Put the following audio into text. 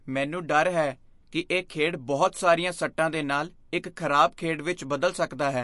ਮੈਨੂੰ ਡਰ ਹੈ ਕਿ ਇਹ ਖੇਡ ਬਹੁਤ ਸਾਰੀਆਂ ਸੱਟਾਂ ਦੇ ਨਾਲ ਇੱਕ ਖਰਾਬ ਖੇਡ ਵਿੱਚ ਬਦਲ ਸਕਦਾ ਹੈ।